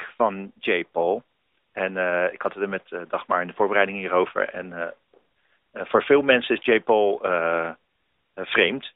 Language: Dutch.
van J. Paul. En ik had het er met Dagmar in de voorbereiding hierover. En voor veel mensen is J. Paul vreemd.